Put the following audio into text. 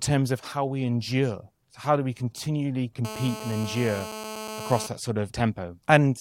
terms of how we endure. So how do we continually compete and endure across that sort of tempo? And